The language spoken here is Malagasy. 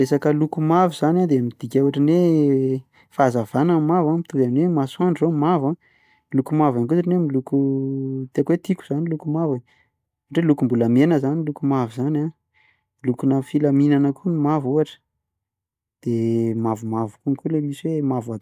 resaka loko mavo zany a de midika ohatry ny hoe fahazavana ny mavo a, mitovy amin'ny hoe masoandro zao mavo a, ny loko mavo ihany koa ohatran'ny hoe miloko teko tiako znay ny loko mavo e, ohatra hoe lokom-bolamena zany loko mavo zany, lokonà filaminana koa ny loko mavo ohatra, de mavomavo konko le misy hoe mavo